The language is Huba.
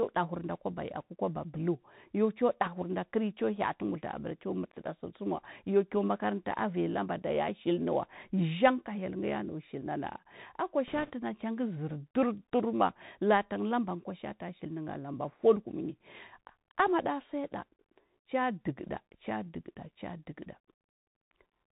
ɗahurada kwaba nyi aku kwaba bɚlɚu cho ɗahurda kɚrnyi cho hyaati mbudla abɚra cho mɚrtɚɗa sɚrsɚma yo kyo makaranta a vanyi lambe da ya shilini wa, zhang ka hyel ngɚ ya nau shilihi na’a a kwashatu nachangɚ zɚr dur dur ma laa tangaɚ lamba ngɚ kwashata shilini nga, lamba fwaɗɚkum nyi ama ɗa siyaɗa, cha dɚgɚda, cha dɚgɚɗa, cha dɚgɚɗa